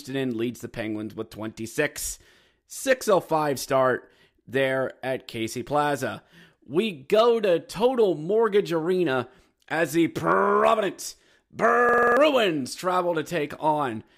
Puustinen leads the Penguins with 26. 605 start there at Casey Plaza. We go to Total Mortgage Arena as the Providence Bruins travel to take on